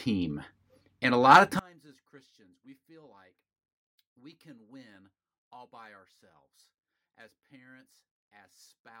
team. And a lot of times as Christians, we feel like we can win all by ourselves as parents, as